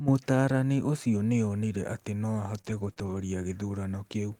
Mũtaarani ũcio nĩ onire atĩ no ahote gũtooria gĩthurano kĩu.